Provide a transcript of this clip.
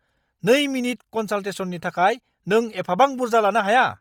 2-मिनिट कनसाल्टेसननि थाखाय नों एफाबां बुरजा लानो हाया!